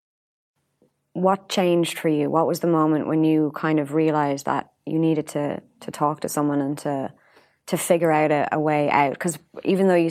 what changed for you? What was the moment when you kind of realized that you needed to to talk to someone and to to figure out a, a way out? Because even though you